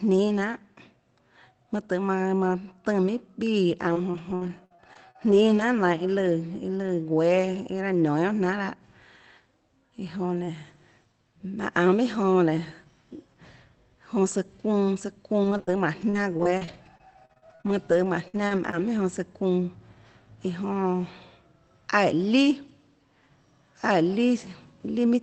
lùã guéâ iâ raâ nionå guiohà jnahà lanhâ iã jonã nénå maùnã aunå minhà jonã nénå jonã søã çuunã søã çuunã mánhå jnianâ guéâ mønà tøhê mánhå jnianâ aunå minhà jonã søã çuunã iã jonã aøè lià aøè lià lià